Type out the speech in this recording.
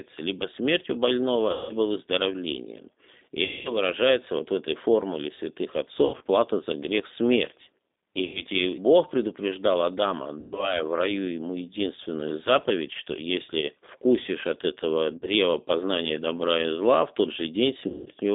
либо смертью больного, либо выздоровлением. И выражается вот в этой формуле святых отцов «плата за грех – смерть». И ведь и Бог предупреждал Адама, в раю ему единственную заповедь, что если вкусишь от этого древа познания добра и зла, в тот же день смертью